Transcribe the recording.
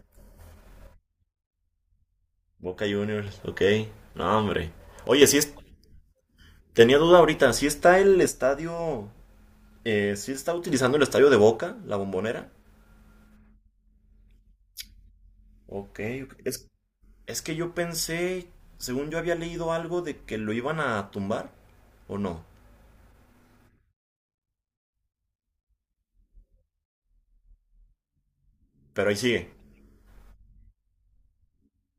Boca Juniors, ok, no hombre. Oye, sí es, tenía duda ahorita, ¿sí está el estadio, eh, sí está utilizando el estadio de Boca, la bombonera? Ok, ok. es Es que yo pensé, según yo había leído algo de que lo iban a tumbar, ¿o no? Pero ahí sigue.